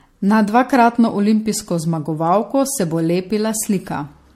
Na dvakratno olimpijsko zmagovalko se bo lepila slika.